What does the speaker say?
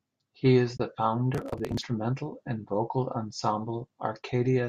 He is the founder of the instrumental and vocal ensemble Arcadia